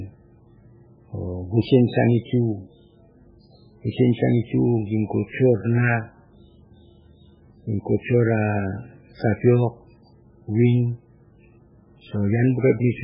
or bu kinkange tu, ge go ku- ur ka, kur tariok win, so yan bu kapnitch